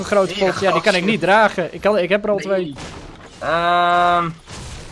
een grote pot. Ja, die kan ik niet dragen. Ik, kan, ik heb er al twee. Ehm...